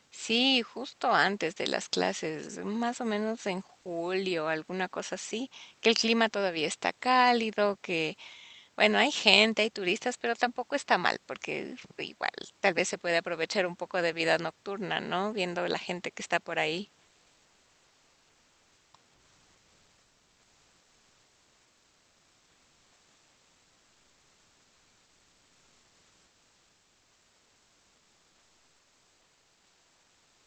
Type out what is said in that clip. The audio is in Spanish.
sí, justo antes de las clases, más o menos en julio, alguna cosa así, que el clima todavía está cálido, que bueno, hay gente, hay turistas, pero tampoco está mal, porque igual tal vez se puede aprovechar un poco de vida nocturna, ¿no? Viendo la gente que está por ahí.